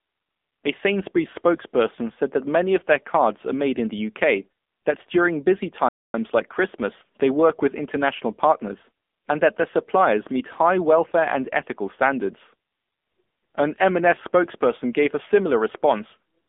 A Sainsbury's spokesperson said that many of their cards are made in the UK, that during busy times like Christmas, they work with international partners, and that their suppliers meet high welfare and ethical standards. An M&S spokesperson gave a similar response,